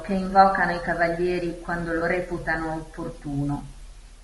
che invocano i cavalieri quando lo reputano opportuno.